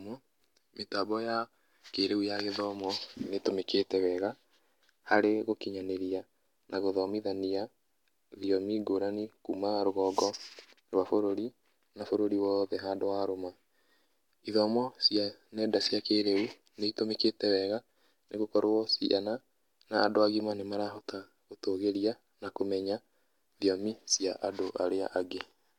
mĩtambo ya kĩĩrĩu ya gĩthomo nĩtũmĩkĩte wega harĩ gũkinyanĩria na gũthomithania thiomi ngũrani kuma rũgongo rwa bũrũri na bũrũri wothe handũ wa rũma. ithomo cia nenda cia kĩĩrĩu nĩ itũmĩkĩte wega nĩ gũkorwo ciana na andũ agima nĩmarahota gũtũgĩria na kũmenya thiomi cia arĩa angĩ.